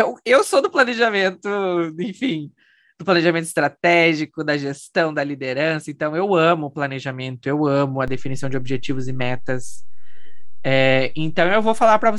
Eu, eu sou do planejamento, enfim, do planejamento estratégico, da gestão, da liderança. Então, eu amo o planejamento, eu amo a definição de objetivos e metas é, então eu vou falar para